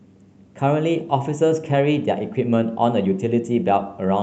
currently officers carry their their equipment on a utility belt around